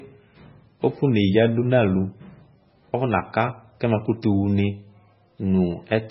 ɔfɔne yadu nalʋ ɔfɔnaka kɛma kʋtʋ xʋne nʋ ɛtʋ